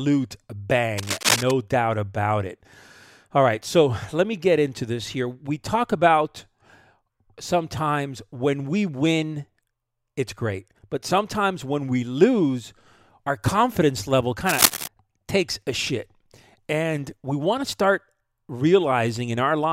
bang, no doubt about it. All right, so let me get into this here. We talk about sometimes when we win, it's great. But sometimes when we lose, our confidence level kind of takes a shit. And we want to start realizing in our